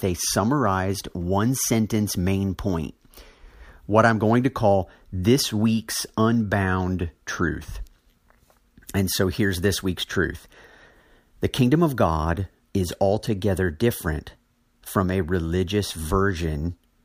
a summarized one sentence main point. What I'm going to call this week's unbound truth. And so here's this week's truth The kingdom of God is altogether different from a religious version